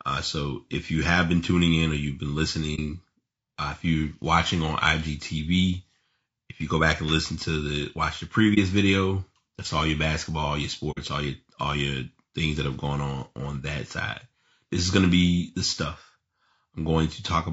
Uh, so if you have been tuning in or you've been listening uh, if you're watching on IGTV, if you go back and listen to the watch the previous video, that's all your basketball, all your sports, all your all your things that have gone on on that side. This is going to be the stuff. I'm going to talk